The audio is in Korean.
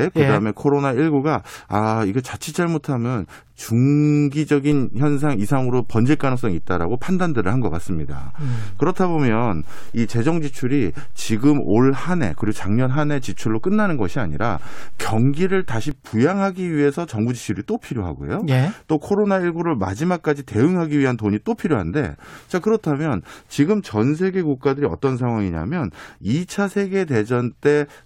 그 다음에 예. 코로나19가 아, 이거 자칫 잘못하면 중기적인 현상 이상으로 번질 가능성이 있다라고 판단들을 한 것 같습니다. 음. 그렇다 보면 이 재정 지출이 지금 올 한 해 그리고 작년 한 해 지출로 끝나는 것이 아니라 경기를 다시 부양하기 위해서 정부 지출이 또 필요하고요. 예. 또 코로나19를 마지막까지 대응하기 위한 돈이 또 필요한데 자 그렇다면 지금 전 세계 국가들이 어떤 상황이냐면 2차 세계 대전 때